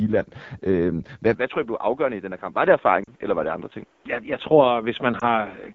Milan. Øh, hvad, hvad tror I blev afgørende i den her kamp? Var det erfaring, eller var det andre ting? Jeg, jeg tror, hvis man har